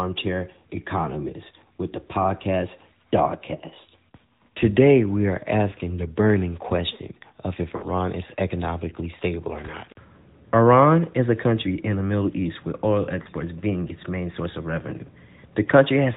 armchair economist, with the podcast Dogcast. Today, we are asking the burning question of if Iran is economically stable or not. Iran is a country in the Middle East with oil exports being its main source of revenue. The country has